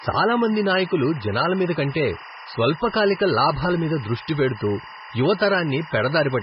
చాలా మంది నాయకులు జనాల మీద కంటే స్వల్పకాలిక లాభాల మీద దృష్టి పెడుతూ యువ తరాన్నిపెడదారి